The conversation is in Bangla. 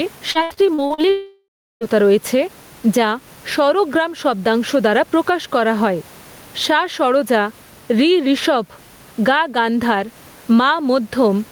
সাতটি মৌলিক রয়েছে, যা স্বরগ্রাম শব্দাংশ দ্বারা প্রকাশ করা হয়, সা ষড়জা, রি ঋষভ, গা গান্ধার, মা মধ্যম,